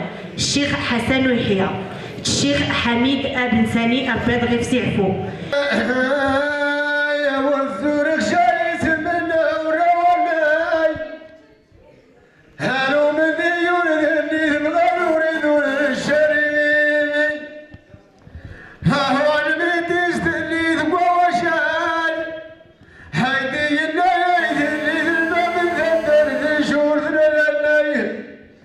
الشيخ حسن يحيى الشيخ حميد ابن ساني ابيض غير سيعفو